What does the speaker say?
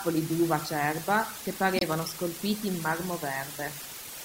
d'uva acerba che parevano scolpiti in marmo verde.